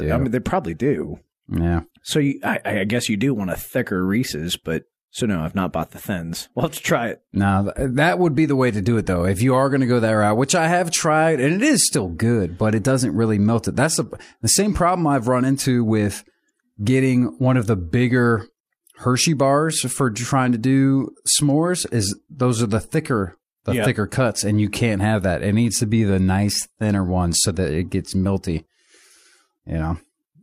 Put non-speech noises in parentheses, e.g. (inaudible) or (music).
do. I mean, they probably do. yeah. So you, I, I guess you do want a thicker Reese's, but so no, I've not bought the thins. (laughs) Well, let's try it. No, that would be the way to do it, though. If you are going to go that route, which I have tried, and it is still good, but it doesn't really melt it. That's the, the same problem I've run into with getting one of the bigger Hershey bars for trying to do s'mores. Is those are the thicker the thicker cuts, and you can't have that. It needs to be the nice thinner ones so that it gets milty. You know,